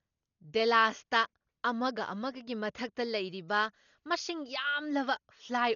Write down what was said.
ꯗꯦꯂꯥꯁꯇ ꯑꯃꯒ ꯑꯃꯒꯒꯤ ꯃꯊꯛꯇ ꯂꯩꯔꯤꯕ ꯃꯁꯤꯡ ꯌꯥꯝꯂꯕ